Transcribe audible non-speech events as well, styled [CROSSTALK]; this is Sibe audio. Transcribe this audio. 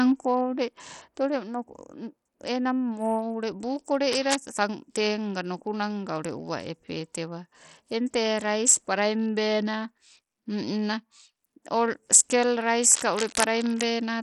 ule, te ule [HESITATION] enang moo ule buu kole ela tang tee nga nukunanga ule uwa epee tewa. Eng tee rais palaimbena, ninang o skel rais ka ule paraimbena